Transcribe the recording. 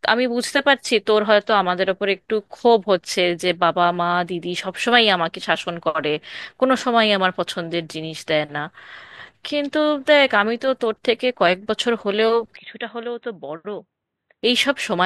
আমি বুঝতে পারছি তোর হয়তো আমাদের ওপর একটু ক্ষোভ হচ্ছে যে বাবা মা দিদি সবসময় আমাকে শাসন করে কোনো সময় আমার পছন্দের জিনিস দেয় না কিন্তু দেখ আমি তো তোর থেকে কয়েক বছর হলেও কিছুটা হলেও তো বড় এই সব